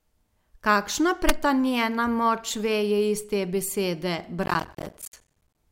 Kakšna pretanjena moč veje iz te besede, bratec!